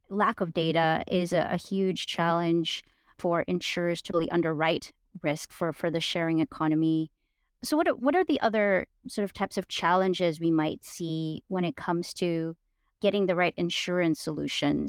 lack of data is a, a huge challenge for insurers to, properly underwrite risk for, for the sharing economy. So, what are, what are the other sort of types of challenges we might see when it comes to getting the right insurance solutions